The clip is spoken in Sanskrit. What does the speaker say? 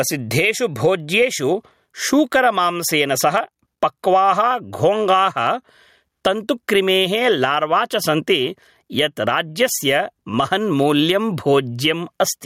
प्रसिद्धेषु भोज्येषु शूकरमांसेन सह पक्वाः घोङ्घाः, तन्तुक्रिमेः लार्वा च सन्ति, यत् राज्यस्य महन्मूल्यं भोज्यम् अस्ति।